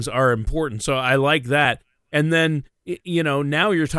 are important. So I like that. And then, you know, now you're